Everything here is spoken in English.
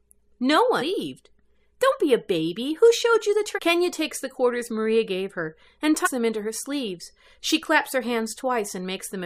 No one. believed. Don't be a baby. Who showed you the Kenya takes the quarters Maria gave her and tucks them into her sleeves. She claps her hands twice and makes them